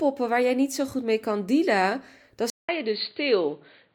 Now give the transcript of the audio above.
oppoppen waar jij niet zo goed mee kan dealen, dan sta je dus stil.